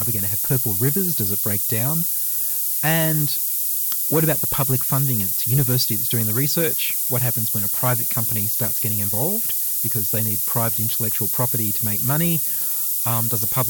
are we going to have purple rivers does it break down and what about the public funding it's a university that's doing the research what happens when a private company starts getting involved because they need private intellectual property to make money um, does the public